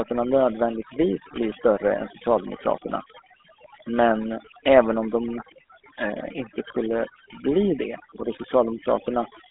nödvändigtvis blir större än Socialdemokraterna. Men även om de eh, inte skulle bli det och det är Socialdemokraterna